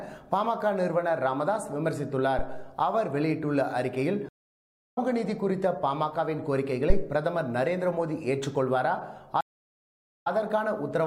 பாமக நிறுவனர் ராமதாஸ் விமர்சித்துள்ளார் அவர் வெளியிட்டுள்ள அறிக்கையில் சமூக நீதி குறித்த பாமகவின் கோரிக்கைகளை பிரதமர் நரேந்திர மோடி ஏற்றுக்கொள்வாரா அதற்கான